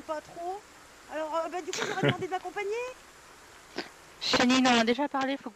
pas trop. Alors euh, bah, du coup j'aurais demandé de m'accompagner Chanine, on en a déjà parlé, faut que